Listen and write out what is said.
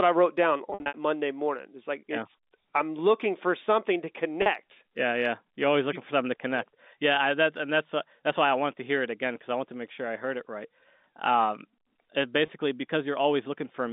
I wrote down on that Monday morning. It's like yeah. it's I'm looking for something to connect. Yeah, yeah. You're always looking for something to connect. Yeah, I, that and that's uh, that's why I want to hear it again because I want to make sure I heard it right. Um, it basically because you're always looking for a